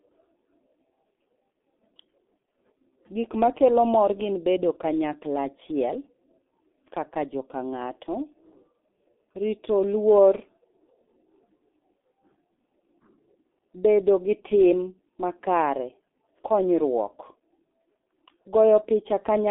Gik makelo mor gin bedo kanyakla achiel kaka joka ng'ato, rito luor, bedo gi tim makare, konyruok, goyo picha